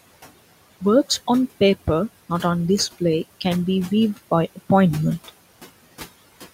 Works on paper not on display can be viewed by appointment.